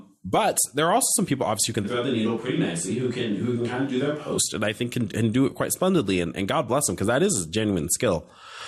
but there are also some people, obviously, who can thread the needle pretty nicely, who can who can kind of do their post, and I think can, can do it quite splendidly. And, and God bless them because that is a genuine skill.